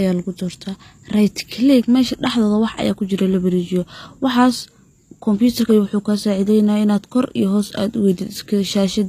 ayaa lagu dortaa ,right click mesha dhaxda wax ayaa kujiro la wareejiyo ,waxaas kombiyutar ka ayuu kaa sacideynayaa kor iyo hoos inaad u wadid shaahshadiisa,